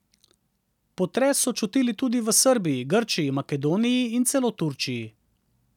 Potres so čutili tudi v Srbiji, Grčiji, Makedoniji in celo Turčiji.